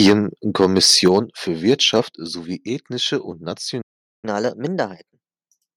Kommissionen für Wirtschaft sowie Ethnische und Nationale Minderheiten.